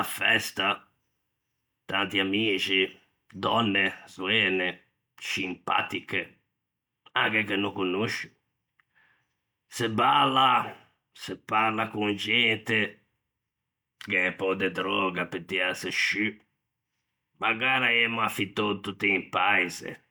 festa, tanti amixi, dònne, zoene, scimpatiche, anche che no conoscio, se balla, se parla con gente, gh'é un pö de dröga pe tiâse sciù, magara emmo affittou tutto un paise,